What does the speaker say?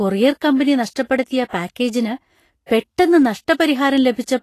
courier company നഷ്‌ടപ്പെടുത്തിയ പാക്കേജിന് പെട്ടെന്ന് നഷ്ടപരിഹാരം ലഭിച്ചപ്പോ